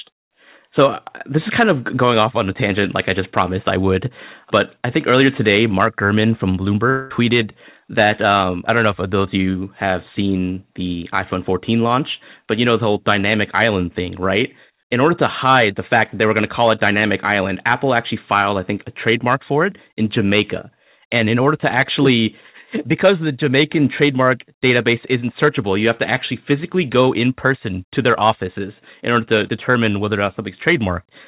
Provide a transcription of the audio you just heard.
so uh, this is kind of going off on a tangent like i just promised i would but i think earlier today mark gurman from bloomberg tweeted that um, i don't know if those of you have seen the iphone 14 launch but you know the whole dynamic island thing right in order to hide the fact that they were going to call it Dynamic Island, Apple actually filed, I think, a trademark for it in Jamaica. And in order to actually, because the Jamaican trademark database isn't searchable, you have to actually physically go in person to their offices in order to determine whether or not something's trademark.